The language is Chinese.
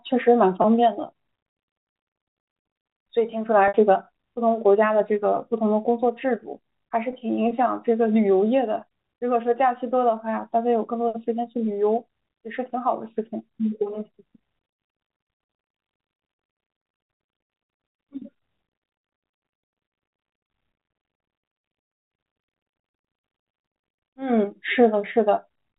确实蛮方便的。所以听出来这个不同国家的这个不同的工作制度，还是挺影响这个旅游业的。如果说假期多的话，大家有更多的时间去旅游，也是挺好的事情。嗯，嗯，是的，是的。